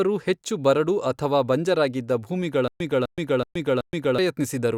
ಅವರು ಹೆಚ್ಚು ಬರಡು ಅಥವಾ ಬಂಜರಾಗಿದ್ದ ಭೂಮಿಗಳನ್ನು ಪ್ರಯತ್ನಿಸಿದರು.